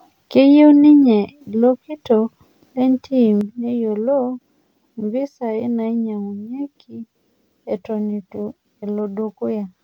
Keyieu ninye ilo kitok lentim neyiolou impisai nainyang'unyieki eton ityu elo dukuya